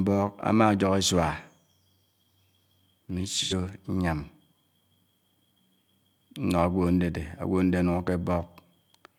mbòk ámáyòhò isuá nsiò nyàm nnò ágwò ándèdè ágwò ándèdè ánuk ákè bòk